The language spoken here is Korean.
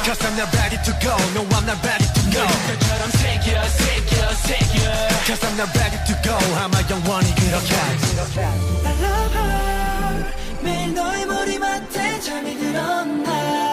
I'm not ready to go No I'm not ready to go 그처럼 새겨 새겨 새겨 Cause I'm not ready to go I'm 아마 영원히 그렇게, 그렇게.